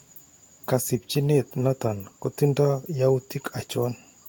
Kasibchinet noton kotindo yautik achon?